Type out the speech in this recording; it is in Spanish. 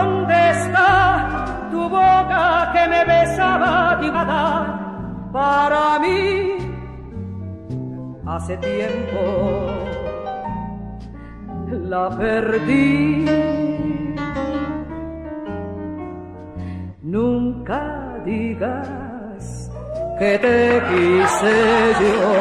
¿Dónde está tu boca que me besaba dibujada para mí hace tiempo? La perdí. Nunca digas que te quise yo.